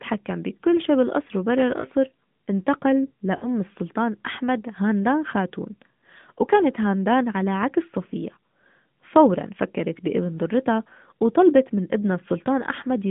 تتحكم بكل شيء بالقصر وبرا القصر انتقل لأم السلطان أحمد هاندان خاتون وكانت هاندان على عكس صفية فورا فكرت بابن ضرتها وطلبت من ابن السلطان أحمد